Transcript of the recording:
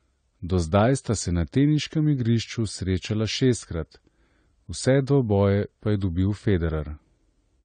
Do zdaj sta se na teniškem igrišču srečala šestkrat , vse dvoboje pa je dobil Federer.